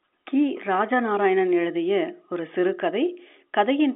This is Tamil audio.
கி ராஜநாராயணன் எழுதிய ஒரு சிறுகதை கதையின்